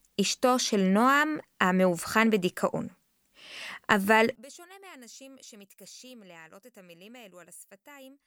אשתו של נועם המאובחן בדיכאון. אבל בשונה מאנשים שמתקשים להעלות את המילים האלו על השפתיים,